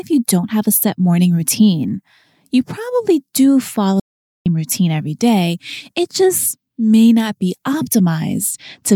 if you don't have a set morning routine, you probably do follow routine every day. It just may not be optimized to